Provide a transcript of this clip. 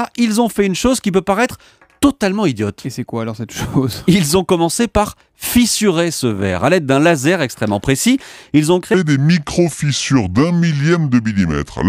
ils ont fait une chose qui peut paraître totalement idiote. Et c'est quoi alors cette chose Ils ont commencé par fissurer ce verre. À l'aide d'un laser extrêmement précis, ils ont créé des micro-fissures d'un millième de millimètre.